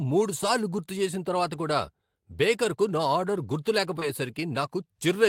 మూడు సార్లు గుర్తు చేసిన తర్వాత కూడా బేకర్కు నా ఆర్డర్ గుర్తులేకపోయేసరికి నాకు